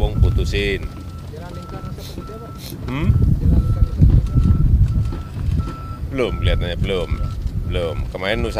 putusin. Hmm? Belum, kelihatannya belum. Belum. Kemarin Nusa